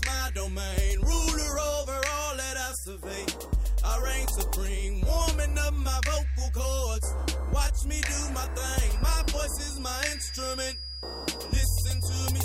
my domain, ruler over all that I survey. I reign supreme, warming up my vocal cords. Watch me do my thing, my voice is my instrument. Listen to me